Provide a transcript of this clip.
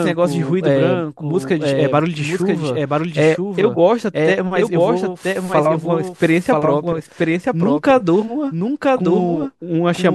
negócio de ruído branco, é, música de, é, barulho de chuva, é, eu gosto até, mas eu vou falar uma experiência própria. Nunca durma